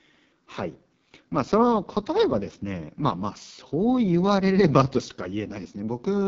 はいまあ、その答えはですねまあまあそう言われればとしか言えないですね僕